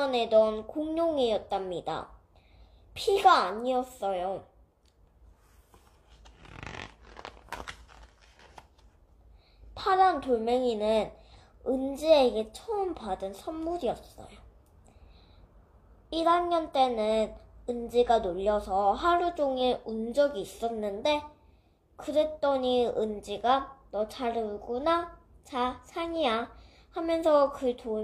뿜어내던 공룡이었답니다. 피가 아니었어요. 파란 돌멩이는 은지에게 처음 받은 선물이었어요. 1학년 때는 은지가 놀려서 하루 종일 운 적이 있었는데 그랬더니 은지가 너 잘 울구나 자 산이야 하면서 그